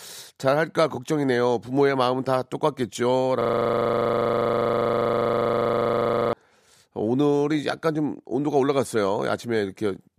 잘 할까 걱정이네요. 부모의 마음은 다 똑같겠죠. 라고 오늘이 약간 좀 온도가 올라갔어요. 아침에 이렇게